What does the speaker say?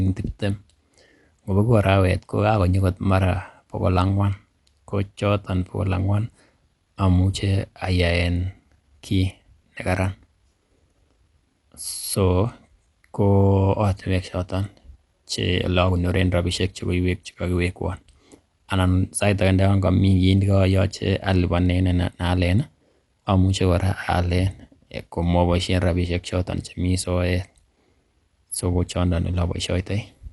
tibtem kobegu arawet ko kagonyi agot mara bogol angwan. Ko choton bogol angwan amuche ayaen kiy nekaran. So ko ortinwek choton ele okonoren rabishek che koiywek che kogiwekwon. Anan sait age ndo yon komi kiy ne koyoche alipanen ana alen ii, amuche kora aalen komaboishen rabishek choton chemi soet, so ko chondon ole oboisiotoi .